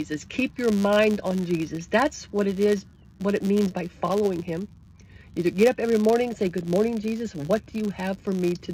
Jesus, keep your mind on Jesus. That's what it is, what it means by following him. You get up every morning and say, Good morning, Jesus. What do you have for me